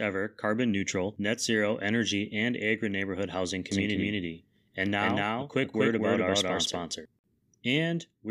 ever carbon neutral, net zero energy, and agri neighborhood housing community. And now, a quick word about our sponsor. And we're